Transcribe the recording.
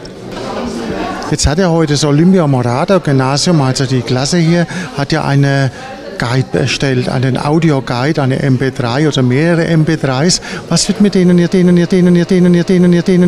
Jetzt hat ja heute das Olympia Morada Gymnasium, also die Klasse hier, hat ja eine Guide erstellt, einen Audio-Guide, eine MP3 oder mehrere MP3s. Was wird mit denen jetzt